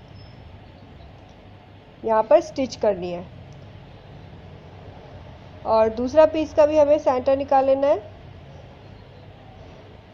यहाँ पर स्टिच करनी है और दूसरा पीस का भी हमें सेंटर निकाल लेना है